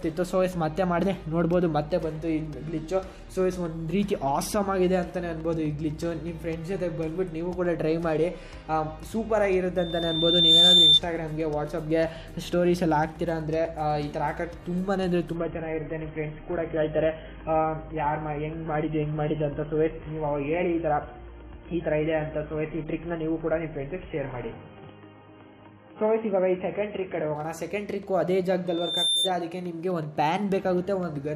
so S ಮತ್ತೆ ಮಾಡಿದೆ ನೋಡ್ಬೋದು ಮತ್ತೆ ಬಂತು ಈ ಗ್ಲಿಚ್ಚು ಸೊ ವಯಸ್ಸು ಒಂದು ರೀತಿ ಆಸಮ್ ಆಗಿದೆ ಅಂತಲೇ ಅನ್ಬೋದು ಈ ಗ್ಲಿಚ್ಚು ನಿಮ್ಮ ಫ್ರೆಂಡ್ಸ್ ಜೊತೆ ಬಂದ್ಬಿಟ್ಟು ನೀವು ಕೂಡ ಟ್ರೈ ಮಾಡಿ ಆಗಿರುತ್ತೆ ಅಂತಲೇ ಅನ್ಬೋದು ನೀವೇನಾದರೂ ಇನ್ಸ್ಟಾಗ್ರಾಮ್ಗೆ ವಾಟ್ಸಪ್ಗೆ ಸ್ಟೋರೀಸ್ ಹಾಕಿ ಹಾಕ್ತೀರಾ ಅಂದರೆ ಈ ಥರ ಹಾಕೋಕ್ಕೆ ತುಂಬಾ ಅಂದರೆ ತುಂಬ ಚೆನ್ನಾಗಿರುತ್ತೆ ನಿಮ್ಮ ಫ್ರೆಂಡ್ಸ್ ಕೂಡ ಕೇಳ್ತಾರೆ ಯಾರು ಮಾ ಹೆಂಗೆ ಮಾಡಿದ್ದು ಹೆಂಗೆ ಮಾಡಿದ್ದು ಅಂತ ಸೊ ಎಸ್ ನೀವು ಅವಾಗ ಹೇಳಿ ಈ ಥರ ಈ ಥರ ಇದೆ ಅಂತ ಸೊ ಎಸ್ ಈ ಟ್ರಿಕ್ನ ನೀವು ಕೂಡ ನಿಮ್ಮ ಫ್ರೆಂಡ್ಸಿಗೆ ಶೇರ್ ಮಾಡಿ ಸೊ ಗೈಸ್ ಇವಾಗ ಈ ಸೆಕೆಂಡ್ ಟ್ರಿಕ್ ಕಡೆ ಹೋಗೋಣ ಸೆಕೆಂಡ್ ಟ್ರಿಕ್ಕು ಅದೇ ಜಾಗದಲ್ಲಿ ವರ್ಕ್ ಆಗ್ತಿದೆ ಅದಕ್ಕೆ ನಿಮಗೆ ಒಂದು ಪ್ಯಾನ್ ಬೇಕಾಗುತ್ತೆ ಒಂದು ಗನ್